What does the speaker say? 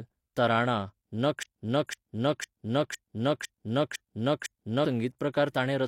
तराणा, नक्श, संगीत प्रकार ताणें